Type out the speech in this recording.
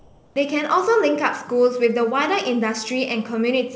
they can also link up schools with the wider industry and community